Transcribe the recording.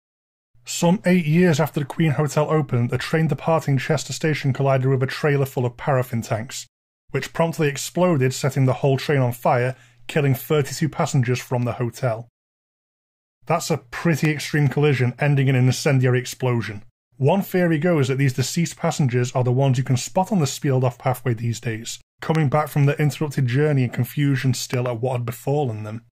Some eight years after the Queen Hotel opened, a train departing Chester Station collided with a trailer full of paraffin tanks, which promptly exploded, setting the whole train on fire, killing 32 passengers from the hotel. That's a pretty extreme collision ending in an incendiary explosion. One theory goes that these deceased passengers are the ones you can spot on the spilled off pathway these days, coming back from their interrupted journey in confusion still at what had befallen them.